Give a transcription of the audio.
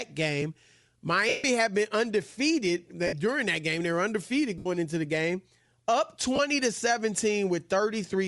game. Miami had been undefeated that during that game. They were undefeated going into the game, up 20 to 17 with 33